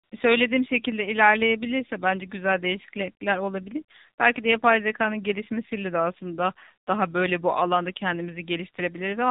söylediğim şekilde ilerleyebilirse bence güzel değişiklikler olabilir. Belki de yapay zekanın gelişmesiyle de aslında daha böyle bu alanda kendimizi geliştirebiliriz ama